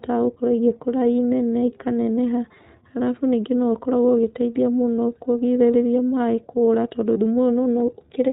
ihotaga gũkũra i nene, ikaneneha arabu ningĩ no ũkoragwo ũgĩteithia mũno kũrigĩrĩria maĩ kũra tondũ